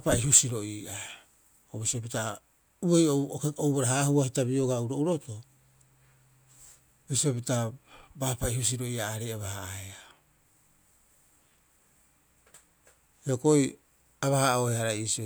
Baapa'i husiro ii'aa, o bisio pita uei o ubarahaahu hita biogaa uro'urotoo, bisio pita baapa'i husiro ii'aa iaarei aba- haa'aeaa. Hioko'i aba- haa'oehara iisio